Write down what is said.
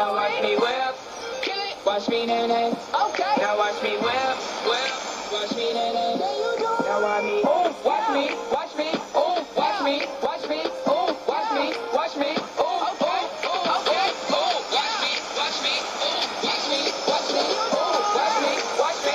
Now watch me whip. Kill it. Watch me nae nae. Okay. Now watch me whip. Whip. Watch me nae nae. Now you do it. Now I me. Oh.